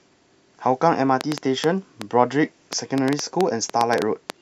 Hougang M R T Station Broadrick Secondary School and Starlight Road